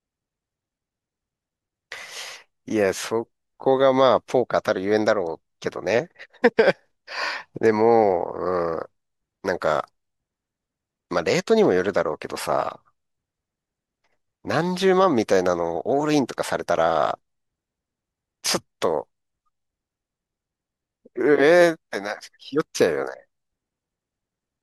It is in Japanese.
いや、そこがまあ、ポーカーたるゆえんだろうけどね。でも、うん、なんか、まあ、レートにもよるだろうけどさ、何十万みたいなのをオールインとかされたら、ちょっと、うえーってな、ひよっちゃうよね。